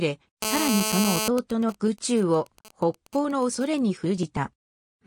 れ、さらにその弟の愚中を、北方の恐れに封じた。